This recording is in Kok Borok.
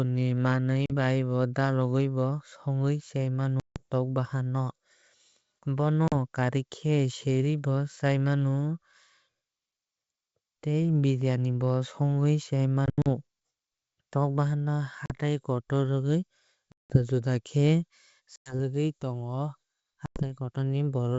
manwui bai dalugwui bo songwui chai mano tok bahan no. Bono kwrankhe serwui bo chaiui mano tei birayani bo songwui chaui mano. Tok bahan no hatai kotor rwgui juda khe chajagwui tongo hatai kotor ni borok